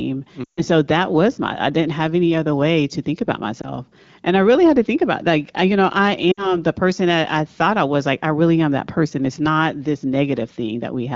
Mm-hmm. And so that was my, I didn't have any other way to think about myself. And I really had to think about, like, I, you know, I am the person that I thought I was. Like, I really am that person. It's not this negative thing that we